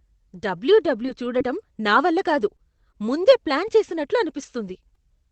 W W చూడటం నా వల్ల కాదు. ముందే ప్లాన్ చేసినట్లు అనిపిస్తుంది.